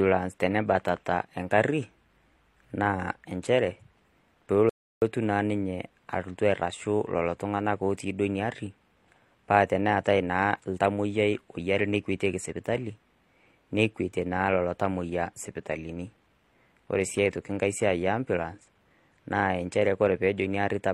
ambulance tenebatata engari, naa nchere, peelotu naa ninye alotu airashu lelo tung'anak otii duo ina gari, paa teneatai naa oltamwaoiyiai lonare nekwetieki sipitali, nekwetie naa lelo tamwoiya isipitalini. Ore sii aitoki enkai siai e ambulance, naa nchere ore pee